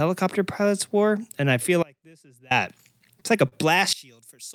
helicopter pilots wore, and I feel that. It's like a blast shield for solar